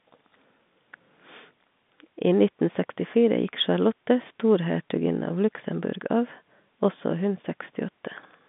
I 1964 gikk Charlotte, storhertuginne av Luxembourg, av, også hun 68.